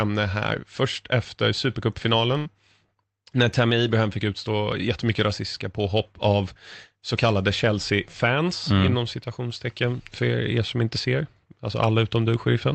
ämne här. Först efter Supercupfinalen, när Tammy Abraham fick utstå jättemycket rasistiska påhopp av så kallade Chelsea-fans, mm. inom citationstecken, för er som inte ser. Alltså alla utom du, sheriffen.